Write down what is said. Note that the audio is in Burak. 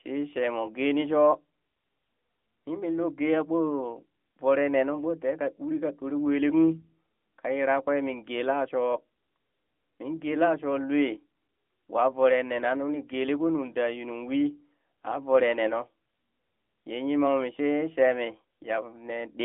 shee sheemoo gee ni shoo mii min loo gee ɓoo voro nee nuu mii ɓoo tee kaa uri kaa doree welee kung kaa yira min geela shuu min gela shoo lwe wa voroe nena nuu ni gele ɓo nu da yunung wii aa voroe nenu yaa yimanmi sheye shee mii yaa nee